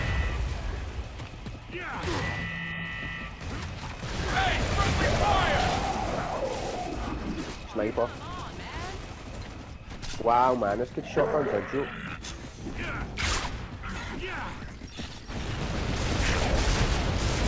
Hey, sniper. Wow, man, this good shotgun's a joke.